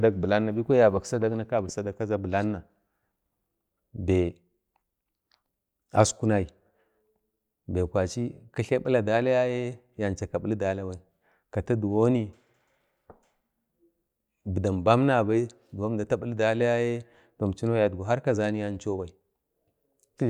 bilanna bikwa yabak sadakni kabi sadak bilanna be askunai kwachi kata bila dala yaye yancha kabili dalabai kata diwoni əbdam bam nabai sai kibili dala yaye kazami anchobai atu